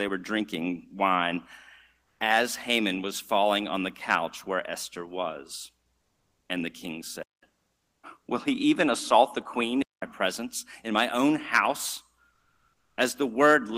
they were drinking wine as Haman was falling on the couch where Esther was. And the king said, Will he even assault the queen in my presence, in my own house? As the word